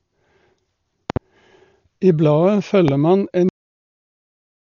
I bladet følger man en